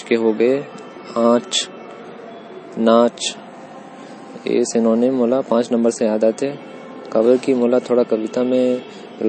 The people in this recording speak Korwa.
के संघे करत रहेन। असम क पांच सागर भी मोर मन मे आ जाएल। अउ कुछ